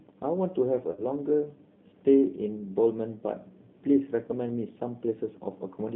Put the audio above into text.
I want to have a longer stay in Belmopan please recommend me some places of accommodation